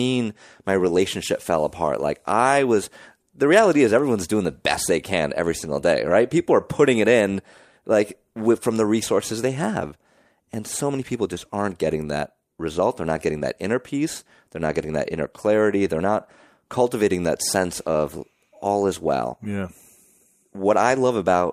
mean my relationship fell apart? Like I was." The reality is, everyone's doing the best they can every single day, right? People are putting it in, like with, from the resources they have, and so many people just aren't getting that result. They're not getting that inner peace. They're not getting that inner clarity. They're not cultivating that sense of all is well. Yeah. What I love about